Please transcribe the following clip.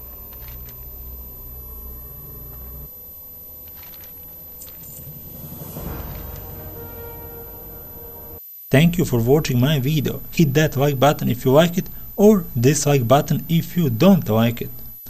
Thank you for watching my video. Hit that like button if you like it or dislike button if you don't like it.